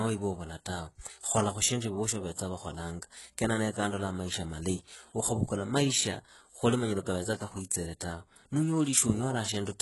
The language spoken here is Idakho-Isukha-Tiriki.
noho uvula tawe, kholakhu shindu shya vosho vavetsa vakholanga. Kenako nee kaamdolaa maisha malahi, ukhavukula maisha khuli lwa kavetsaa kakhuitsile tawe. Nunyoli unyola shindu